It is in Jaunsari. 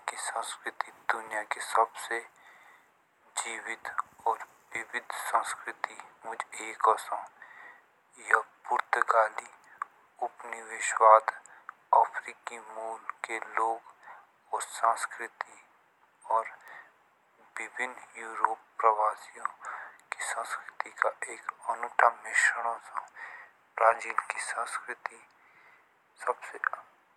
की संस्कृति दुनिया की सबसे जीवित और विविध संस्कृति मुझ एक औसो। यह पुर्तगाली उपनिवेशवाद अफ्रीकी मूल के लोग और संस्कृति और विभिन्न यूरोप प्रवासियों के संस्कृति का एक अनूठा मिश्रण औसो। ब्राजील की संस्कृति सबसे